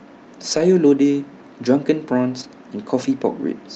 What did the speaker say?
Sayur Lodeh Drunken Prawns and Coffee Pork Ribs